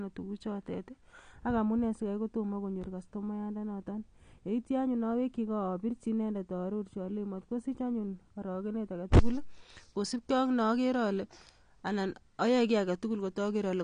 anoo tugukchutot ak amune sikai kotomo konyoor kastomayandaanoton. Yeityoo anyone awekyii gee abirchi inendet alenyii mot kosich anyun arokenet agetugul kosiibge ak neogere anan ayoe kit agetugul kot ager